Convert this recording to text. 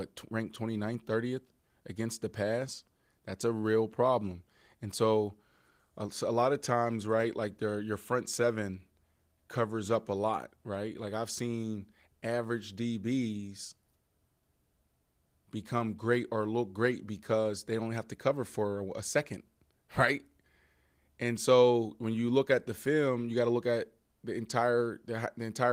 ranked 29th, 30th against the pass? That's a real problem. And so a, a lot of times, right, like their your front seven covers up a lot, right? Like I've seen average DBs become great or look great because they don't have to cover for a second, right? And so when you look at the film, you got to look at the entire the, the entire